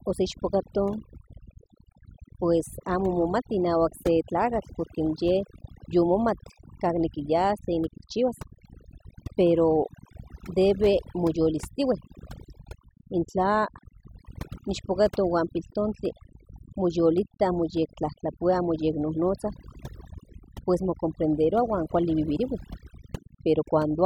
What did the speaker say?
en cabio tlatlaka